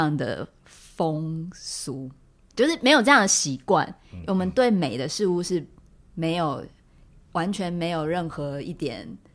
样的风俗，就是没有这样的习惯。我们对美的事物是没有完全没有任何一点